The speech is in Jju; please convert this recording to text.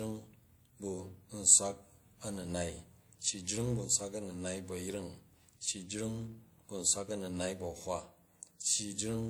jring bu nswak a̱ninai. Cyi jring bu nswak a̱ninai bu ayring, cyi jring bu nswak a̱ninai bu a̱tat, cyi jring